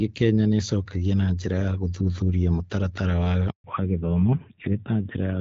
Kenya nĩ ĩcokagia na njĩra ya gũthuthuria mũtaratara wayo wa gĩthomo ĩrĩ ta njĩra ya